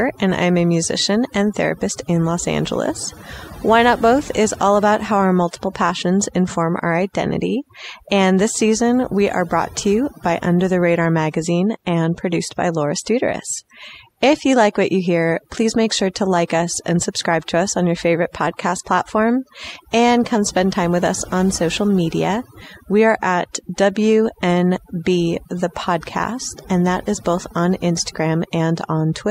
and I'm a musician and therapist in Los Angeles. Why Not Both is all about how our multiple passions inform our identity. And this season, we are brought to you by Under the Radar magazine and produced by Laura Studeris. If you like what you hear, please make sure to like us and subscribe to us on your favorite podcast platform and come spend time with us on social media. We are at WNB the podcast, and that is both on Instagram and on